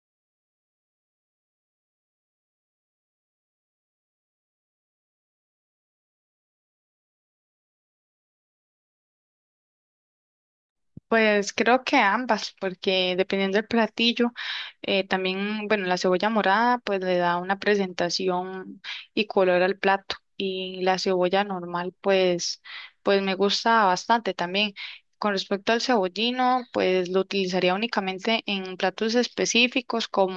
Pues creo que ambas, porque dependiendo del platillo, eh, también, bueno, la cebolla morada pues le da una presentación y color al plato y la cebolla normal pues, pues me gusta bastante también. Con respecto al cebollino, pues lo utilizaría únicamente en platos específicos como